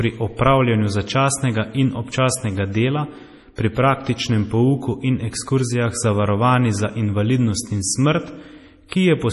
pri opravljanju začasnega in občasnega dela, pri praktičnem pouku in ekskurzijah zavarovani za invalidnost in smrt, ki je